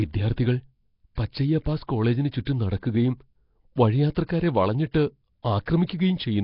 വിദ്യാർത്ഥികൾ പച്ചയ്യപ്പാസ് കോളേജിന് ചുറ്റും നടക്കുകയും, വഴിയാത്രക്കാരെ വളഞ്ഞിട്ട് ആക്രമിക്കുകയും ചെയ്യുന്നു.